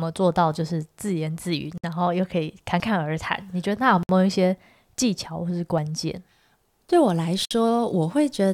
么做到就是自言自语，然后又可以侃侃而谈？你觉得那有没有一些技巧或是关键？对我来说，我会觉